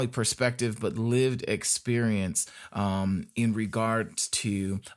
perspective, but lived experience um, in regards to